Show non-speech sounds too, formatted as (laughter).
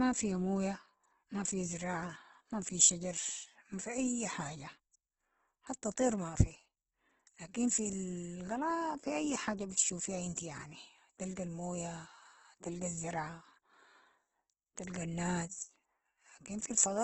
ما فيها موية، ما فيها زراعة، ما فيها شجر، ما فيها أي حاجة، حتى تطير مافي، لكن في (hesitation) قلعة في اي حاجة بتشوفيها انتي يعني، بتلقى الموية، بتلقى الزرعة، تلقى الناس، لكن في الفضاء